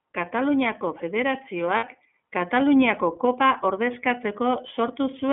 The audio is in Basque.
Kataluniako Federazioak Kataluniako Kopa ordezkatzeko sortu